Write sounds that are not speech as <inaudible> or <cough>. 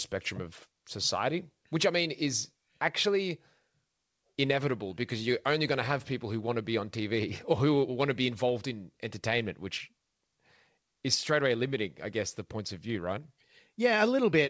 spectrum of society which i mean is actually inevitable because you're only going to have people who want to be on tv <laughs> or who want to be involved in entertainment which is straight away limiting i guess the points of view right yeah a little bit